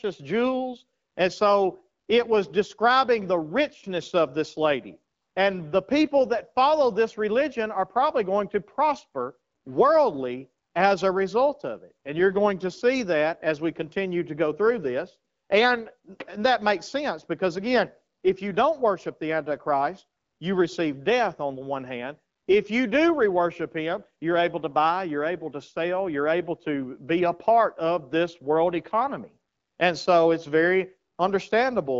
jewels. And so it was describing the richness of this lady. And the people that follow this religion are probably going to prosper worldly as a result of it. And you're going to see that as we continue to go through this. And that makes sense because, again, if you don't worship the Antichrist, you receive death on the one hand. If you do re-worship Him, you're able to buy, you're able to sell, you're able to be a part of this world economy. And so it's very understandable